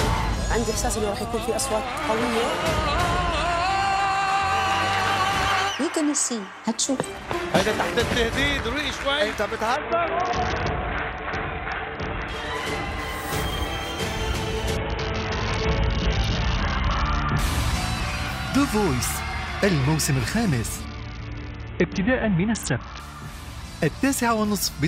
عندي احساس انه راح يكون في اصوات قويه يو كان سي هتشوف هذا تحت التهديد روقي شوي انت بتهزر The Voice الموسم الخامس ابتداء من السبت التاسعة ونصف